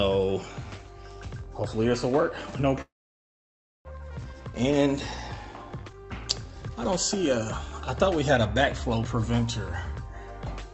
So hopefully this will work, no And I don't see a, I thought we had a backflow preventer